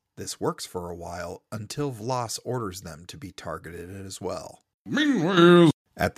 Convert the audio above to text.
This works for a while until V'Las orders them to be targeted as well. Meanwhile, at